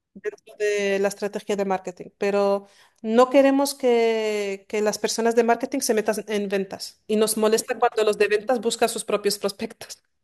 dentro de la estrategia de marketing. Pero no queremos que, que las personas de marketing se metan en ventas y nos molesta cuando los de ventas buscan sus propios prospectos.